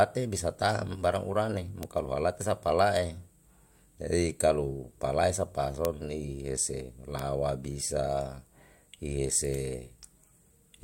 bisa taa'm barang urane mo kalo halate sa pala'e jadi kalu pala'e sa paroni hese lahawa bisa ise